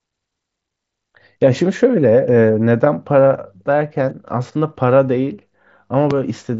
Ya şimdi şöyle e, neden para derken aslında para değil ama böyle istediğim